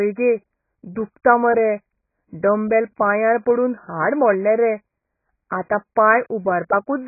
गे! दुखता मरे. डम्बेल पांयांर पडून हाड मोडलें रे. आतां पांय उबारपाकूच